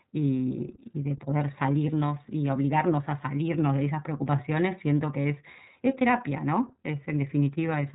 y, y de poder salirnos y obligarnos a salirnos de esas preocupaciones, siento que es, es terapia, ¿no? Es en definitiva, es